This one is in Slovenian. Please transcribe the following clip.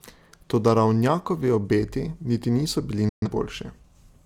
Toda Ravnjakovi obeti niti niso bili najboljši.